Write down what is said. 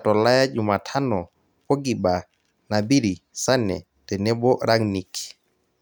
tolaya jumatano; Pogiba, nabiri, Sane tenebo Rangnick